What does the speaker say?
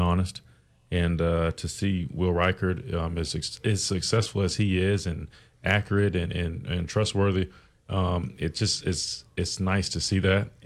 honest, and uh, to see Will Reichard um, as as successful as he is, and accurate and and, and trustworthy, um, it just it's it's nice to see that,